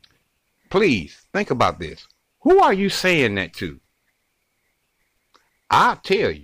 Please think about this. Who are you saying that to? I'll tell you.